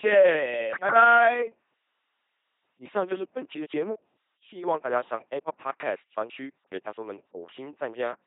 谢，拜拜。以上就是本期的节目，希望大家上 Apple Podcast 专区给大叔们五星赞加。